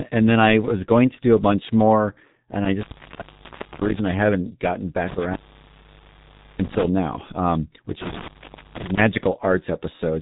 and then I was going to do a bunch more and I haven't gotten back now. Um which magical arts episodes